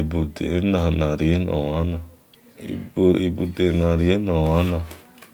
ibude na-norie noma hana, ibude na ria nomhan na